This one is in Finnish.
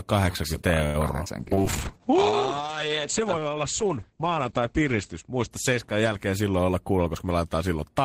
280, 280 euroa. Uff. Uh. Ai että. se voi olla sun maanantai-piristys. Muista seiskan jälkeen silloin olla kuulolla, koska me laitetaan silloin